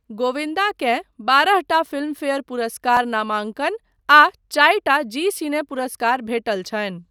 गोविन्दा केँ बारहटा फिल्मफेयर पुरस्कार नामाङ्कन आ चारिटा जी सिने पुरस्कार भेटल छनि।